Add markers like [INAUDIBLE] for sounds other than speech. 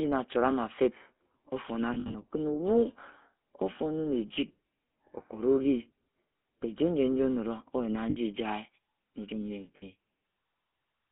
ina achot ama feb ofona-wun-ano. kin ebhu ofon wun ejik. osi [UNINTELLIGIBLE] kpe jen-jen nji onora oyena-nji joe.